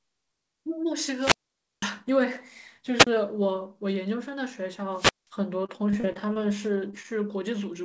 墨西啦，因为就是我我研究生的学校很多同学他们是去国际组织